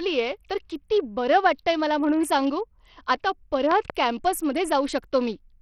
संपलीये तर किती बरं वाटतंय मला म्हणून सांगू. आता परत कॅम्पसमध्ये जाऊ शकतो मी.